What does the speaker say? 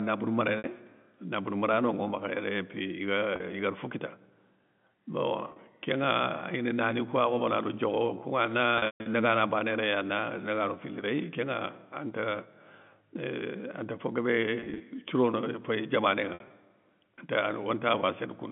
nabour méréné, nabour marano nŋo makhe yéré, épi igue iguér fo kita, bon kénŋa ina nani kouwa khobono ado diokho, kou ana nagana bané réy ana nagano fili réy, kénŋa anta euuh ante fo guébé sirono féy diamané nŋa, anta onta avansséné